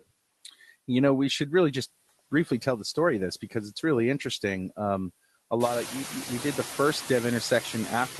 You know, we should really just briefly tell the story of this because it's really interesting. Um, a lot of we did the first dev intersection after